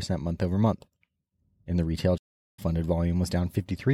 month over month. In the retail funded volume was down 53%